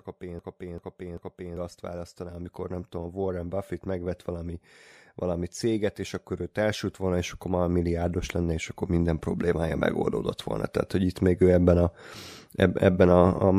azt választaná, amikor nem tudom, Warren Buffett megvett valami, valami céget, és akkor ő társult volna, és akkor már milliárdos lenne, és akkor minden problémája megoldódott volna. Tehát, hogy itt még ő ebben a, ebben a, a